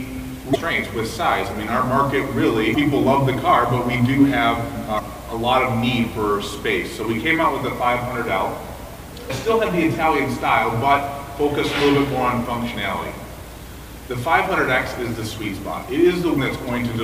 constraints with size. I mean, our market really, people love the car, but we do have lot of need for space. So we came out with the 500L that still had the Italian style, but focused a little bit more on functionality. The 500X is the sweet spot. It is the that's going to